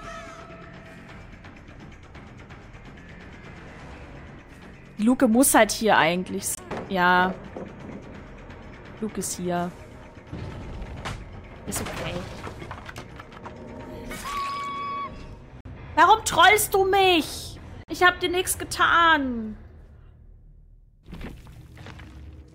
Die Luke muss halt hier eigentlich. Ja. Luke ist hier. Ist okay. Warum trollst du mich? Ich hab dir nichts getan.